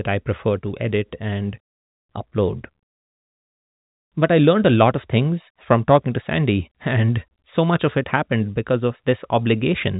that I prefer to edit and upload. But I learned a lot of things from talking to Sandi, and so much of it happened because of this obligation